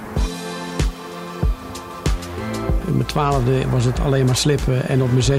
Op mijn twaalfde was het alleen maar slippen en op mijn